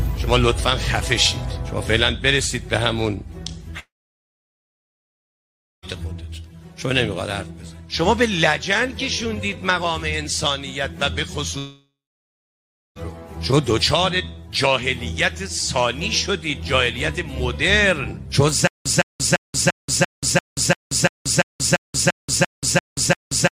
شما لطفا خفشید شما فعلا برسید به همون خودتون شما نمیخواد حرف بزن شما به لجن کشوندید مقام انسانیت و به خصوص رو شما دوچار جاهلیت سانی شدید جاهلیت مدرن شما زن